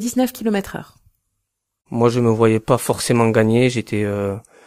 19 km heure. Moi, je me voyais pas forcément gagner, j'étais euh,